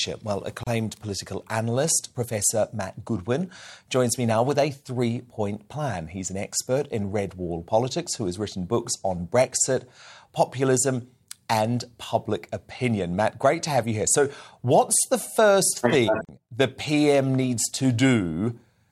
Well, acclaimed political analyst, Professor Matt Goodwin, joins me now with a three point plan. He's an expert in red wall politics who has written books on Brexit, populism, and public opinion. Matt, great to have you here. So, what's the first thing the PM needs to do